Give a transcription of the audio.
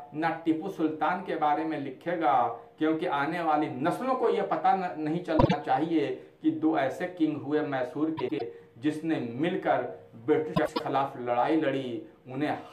ना टीपू सुल्तान के बारे में लिखेगा क्योंकि आने वाली नस्लों को यह पता नहीं चलना चाहिए कि दो ऐसे किंग हुए मैसूर के जिसने मिलकर ब्रिटिश के खिलाफ लड़ाई लड़ी उन्हें